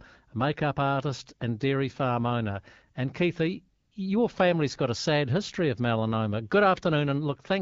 makeup artist, and dairy farm owner. And Ceitha, your family's got a sad history of melanoma. Good afternoon, and look, thanks